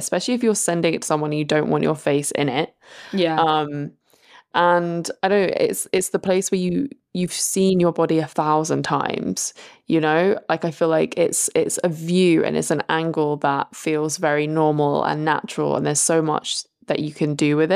especially if you're sending it to someone you don't want your face in it. Yeah. Um, and i don't know it's it's the place where you you've seen your body a thousand times you know like i feel like it's it's a view and it's an angle that feels very normal and natural and there's so much that you can do with